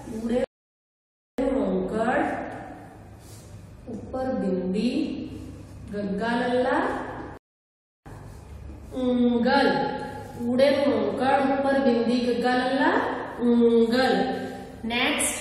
उड़ेल मंकड़ ऊपर बिंदी गग्गा लल्ला उंगल उड़ेल मंकड़ ऊपर बिंदी गग्गा लल्ला उंगल नेक्स्ट